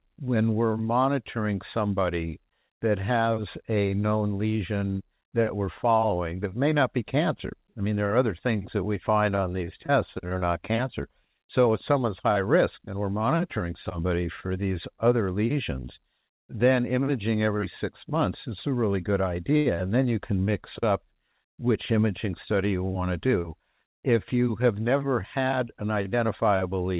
When we're monitoring somebody that has a known lesion that we're following that may not be cancer. I mean, there are other things that we find on these tests that are not cancer. So if someone's high risk and we're monitoring somebody for these other lesions, then imaging every six months is a really good idea. And then you can mix up which imaging study you want to do. If you have never had an identifiable